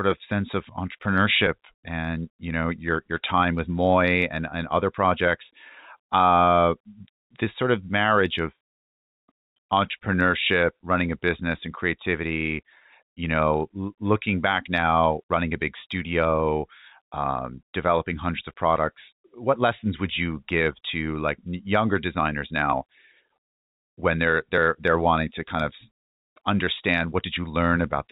of sense of entrepreneurship and you know your your time with Moooi and and other projects. Uh, this sort of marriage of entrepreneurship, running a business, and creativity. You know, l- looking back now, running a big studio, um, developing hundreds of products what lessons would you give to like younger designers now when they're they're they're wanting to kind of understand what did you learn about